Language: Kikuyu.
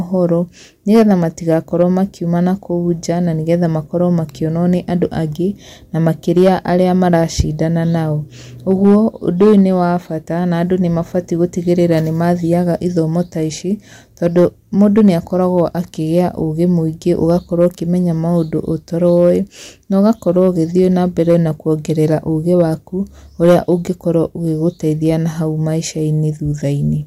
mohoro. Nĩgetha matigakorwo makiuma nakũu nja, na nĩgetha makorwo makĩonwo nĩ andũ angĩ, na makĩria arĩa maracindana nao. Ũguo, ũndũ ũyũ nĩ wa bata, na andũ nĩ mabati gũtigĩrĩra nĩ mathiaga ithomo ta ici, tondũ mũndũ nĩ akoragwo akĩgĩa ũũgĩ mũingĩ, ũgakorwo ũkĩmenya maũndũ ũtaroĩ. Na ũgakorwo ũgĩthiĩ na mbere na kuongerera ũũgĩ waku, ũrĩa ũngĩkorwo ũgĩgũteithia nahau maica-inĩ thutha-inĩ.